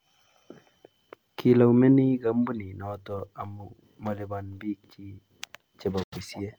Kilaumenik kampinit noto amu maluban biik chi che bo boisie.